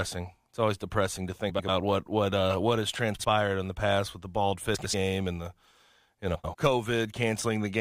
Cool. It's always depressing to think about what what uh, what has transpired in the past with the bald fist game and the you know COVID canceling the